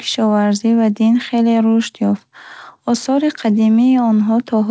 кишоварзӣ ва дин хеле рушд ёфт. Осори қадимии онҳо то